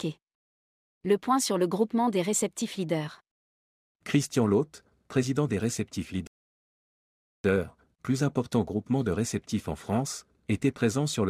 Le point sur le groupement des réceptifs leaders. Christian Lhôte, président des réceptifs leaders, plus important groupement de réceptifs en France, était présent sur